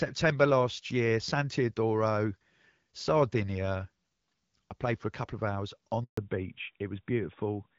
September last year, San Teodoro, Sardinia, I played for a couple of hours on the beach. It was beautiful,